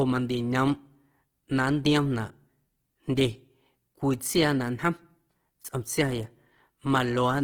mandiñoomꞌ na nntiomnaꞌ jndye cwii tsiaa na ñjom tsꞌom tsiaya maluaaꞌ